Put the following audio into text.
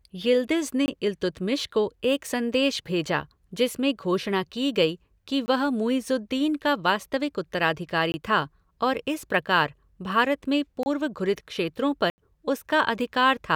Yildiz ने इल्तुतमिश को एक संदेश भेजा, जिसमें घोषणा की गई कि वह मुइज़ुद् दीन का वास्तविक उत्तराधिकारी था और इस प्रकार, भारत में पूर्व घुरिद क्षेत्रों पर उसका अधिकार